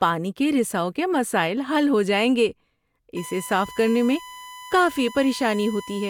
پانی کے رساؤ کے مسائل حل ہو جائیں گے – اسے صاف کرنے میں کافی پریشانی ہوتی